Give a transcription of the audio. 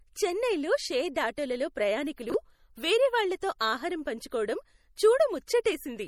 చెన్నైలో షేర్డ్ ఆటోలలో ప్రయాణీకులు వేరేవాళ్ళతో ఆహారం పంచుకోవడం చూడముచ్చటేసింది.